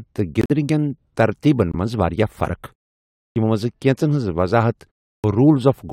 تہٕ گِنٛدنِہٕ کین ترتیبن منٛز واریٛاہ فرق، یِمَو منٛز کینٛژن ہِنٛز وضاحت رولز آف